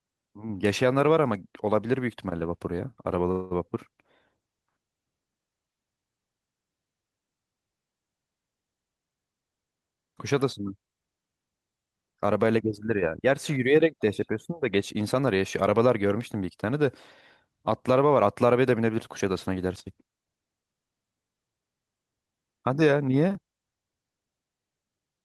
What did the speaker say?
Hmm. Yaşayanlar var ama olabilir büyük ihtimalle vapur ya. Arabalı vapur. Kuşadası Arabayla gezilir ya. Gerçi yürüyerek de şey yapıyorsun da geç insanlar yaşıyor. Arabalar görmüştüm bir iki tane de. Atlı araba var. Atlı arabaya da binebiliriz Kuşadası'na gidersek. Hadi ya niye?